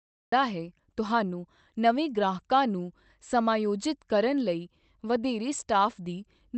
ਵੱਧਦਾ ਹੈ, ਤੁਹਾਨੂੰ ਨਵੇਂ ਗ੍ਰਾਹਕਾਂ ਨੂੰ ਸਮਾਯੋਜਿਤ ਕਰਨ ਲਈ ਵਧੇਰੇ ਸਟਾਫ ਦੀ